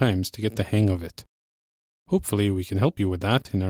times to get the hang of it. Hopefully, we can help you with that in our